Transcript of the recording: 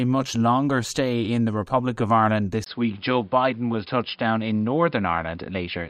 much longer stay in the Republic of Ireland this week, Joe Biden will touch down in Northern Ireland later